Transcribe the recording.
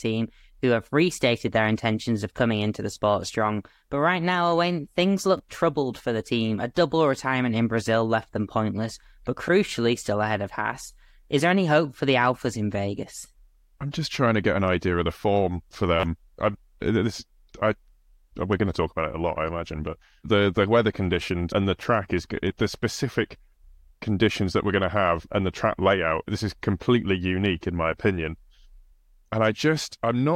team, who have restated their intentions of coming into the sport strong. But right now, Owain, things look troubled for the team. A double retirement in Brazil left them pointless, but crucially still ahead of Haas. Is there any hope for the Alphas in Vegas? I'm just trying to get an idea of the form for them. I, this, I, we're going to talk about it a lot, I imagine, but the, the weather conditions and the track is the specific conditions that we're going to have and the track layout. This is completely unique, in my opinion. And I just, I'm not